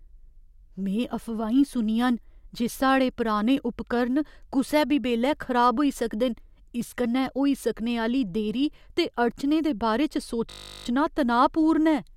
में अफवाहीं सुनियां न जे साढ़े पुराने उपकरण कुसै बी बेल्लै खराब होई सकदे न। इस कन्नै होई सकने आह्‌ली देरी ते अड़चनें दे बारे च सोचना तनाऽपूर्ण ऐ ।